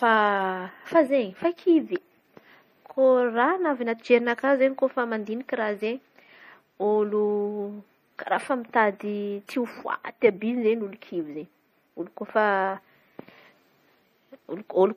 efa zey efa kivy kô raha avy anaty jerinakà izen̈y. Fa mandin̈iky raha izen̈y olo karà efa mitady te ho faty àby zey kivy olo fa olo